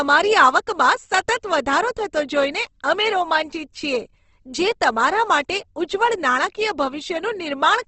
તમારી આવકમાં સતત વધારો થતો જોઈને અમે રોમાંચિત છીએ, જે તમારા માટે ઉજ્જવળ નાણાકીય ભવિષ્યનું નિર્માણ